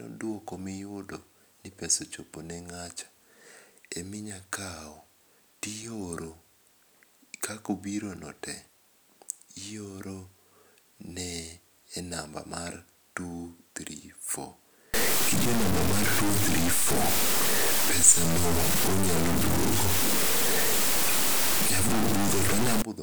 duoko miyudo ni pesa ochopo ne ng'acha emi nyakawo to i oro kaka obiro no te. I oro ne e namba mar two three four]. Gidiyo namba mar two three four, pesa no onyalo dwogo. Budho to onya budho